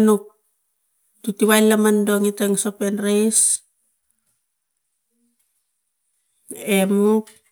enuk titivai laman ro tang sosopan rais emuk